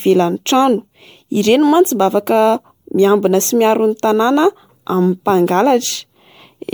ivelan'ny trano. Ireny mantsy mba afaka miambina sy miaro ny tanàna amin'ny mpangalatra.